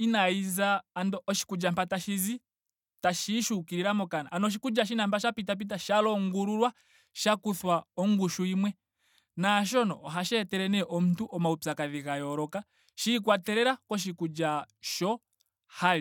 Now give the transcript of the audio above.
inaayi za ando oshikulya mpa tashi zi tashiyi shuukilila mokana. ano oshikulya shina mpa sha pita pita. sha longululwa. sha kuthwa ongushu yimwe. naashono ohashi etele nee omuntu omaupyakadhi ga yooloka shiikwatelela koshikulya sho ha